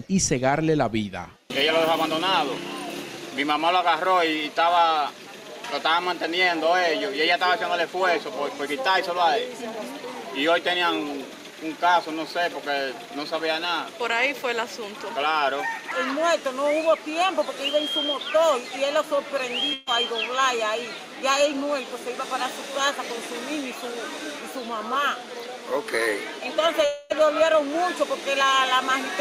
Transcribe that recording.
y cegarle la vida. Ella lo dejó abandonado. Mi mamá lo agarró y estaba, lo estaba manteniendo ellos y ella estaba haciendo el esfuerzo por, por quitárselo a él. Y hoy tenían un caso, no sé, porque no sabía nada. Por ahí fue el asunto. Claro. El muerto no hubo tiempo porque iba en su motor y él lo sorprendió ahí doblar ahí. Ya el muerto se iba para su casa con su niño y su, su mamá. Ok. Entonces le dolieron mucho porque la, la magistrada